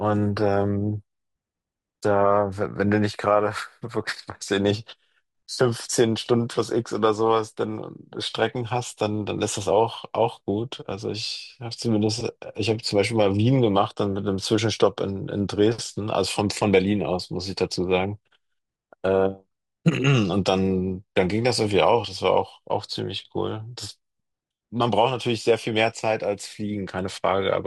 Und ähm, da, w- wenn du nicht gerade, wirklich, weiß ich nicht, 15 Stunden plus X oder sowas, dann Strecken hast, dann, dann ist das auch, auch gut. Also ich habe zumindest, ich habe zum Beispiel mal Wien gemacht, dann mit einem Zwischenstopp in, in Dresden, also von, von Berlin aus, muss ich dazu sagen. Äh, und dann, dann ging das irgendwie auch. Das war auch, auch ziemlich cool. Das, man braucht natürlich sehr viel mehr Zeit als Fliegen, keine Frage. Aber